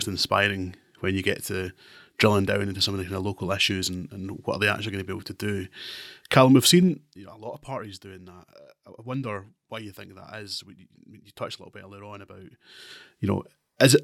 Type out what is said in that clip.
inspiring when you get to drilling down into some of the kind of local issues and, and what are they actually going to be able to do. Callum, we've seen you know a lot of parties doing that. I wonder why you think that is. You, you touched a little bit earlier on about you know is it,